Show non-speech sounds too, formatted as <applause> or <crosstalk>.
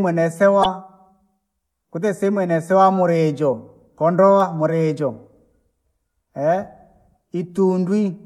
ne sewa kwatite sehemu yene nesewa murijo, kondoa murijo, <hesitation> itundwi,